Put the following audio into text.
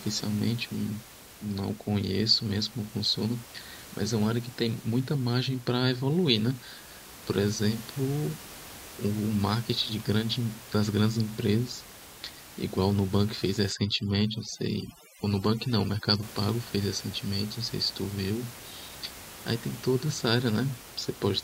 superficialmente, hum, não conheço mesmo como funciona, mas é uma área que tem muita margem para evoluir, né? Por exemplo, o marketing de grande, das grandes empresas, igual o Nubank fez recentemente, não sei, o Nubank não, o Mercado Pago fez recentemente, não sei se tu viu, Aí tem toda essa área, né? Você pode